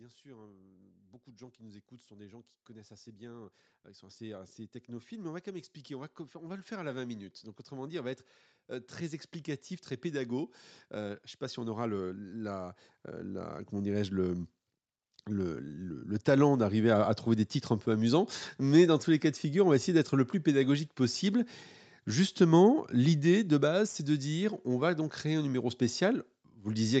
bien sûr, hein, beaucoup de gens qui nous écoutent sont des gens qui connaissent assez bien, qui sont assez, assez technophiles, mais on va quand même expliquer. On va, on va le faire à la 20 minutes. Donc, autrement dit, on va être très explicatif, très pédagogique euh, je ne sais pas si on aura le, la, euh, dirais-je, le, le, talent d'arriver à, à, trouver des titres un peu amusants, mais dans tous les cas de figure, on va essayer d'être le plus pédagogique possible. Justement, l'idée de base, c'est de dire, on va donc créer un numéro spécial, vous le disiez